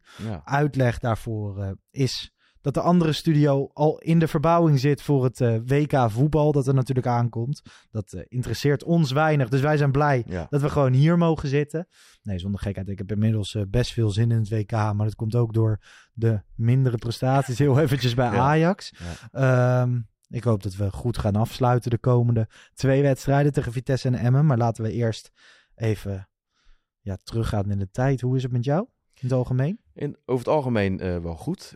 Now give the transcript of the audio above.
Ja. Uitleg daarvoor eh, is dat de andere studio al in de verbouwing zit voor het eh, WK voetbal dat er natuurlijk aankomt. Dat eh, interesseert ons weinig, dus wij zijn blij dat we gewoon hier mogen zitten. Nee, zonder gekheid, ik heb inmiddels eh, best veel zin in het WK, maar dat komt ook door de mindere prestaties heel eventjes bij Ajax. Ehm, ik hoop dat we goed gaan afsluiten de komende twee wedstrijden tegen Vitesse en Emmen, maar laten we eerst even ja, teruggaan in de tijd. Hoe is het met jou? In het algemeen? In, over het algemeen eh, wel goed.